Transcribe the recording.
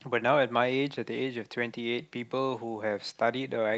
but now at my age at the age of twenty eight people who have studied uh